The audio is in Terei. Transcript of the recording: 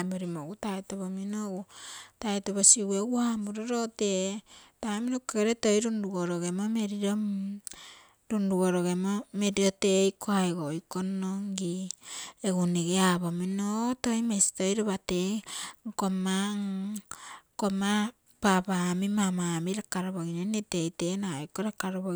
morimo egu taito pomino, taito posigu egu amuro loo tee taim noke gere toi runrugorogemo meriro tee iko aigou iko nno ngii, egu nge apomino oo toi mesi toi lopa tee nkomma, nkomma papa omi mama omi rakaroposino nne tei tee iko lakaroposi